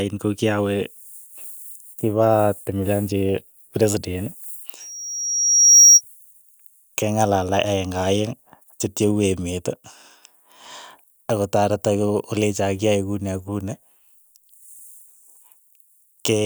aiin ko kyawe kipatembeleanchi presiden, keng'alal aeng'e aeng. chit che uu emeet, ako tareto ko- kolecho ki yae kuni ak uni, ke